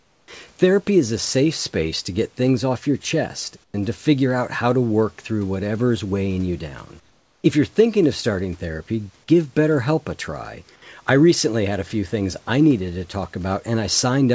Therapy is a safe space to get things off your chest and to figure out how to work through whatever's weighing you down. If you're thinking of starting therapy, give BetterHelp a try. I recently had a few things I needed to talk about and I signed